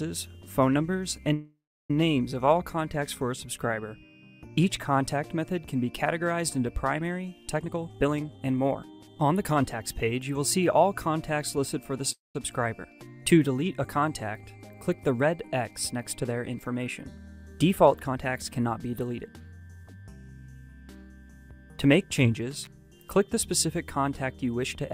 phone numbers, and names of all contacts for a subscriber. Each contact method can be categorized into primary, technical, billing, and more. On the contacts page, you will see all contacts listed for the subscriber. To delete a contact, click the red X next to their information. Default contacts cannot be deleted. To make changes, click the specific contact you wish to